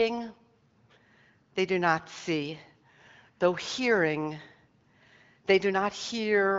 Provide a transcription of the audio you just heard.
they do not see, though hearing, they do not hear